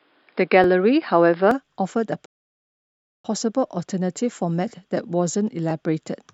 the Gallery however offered a possible alternative format that wasn't elaborated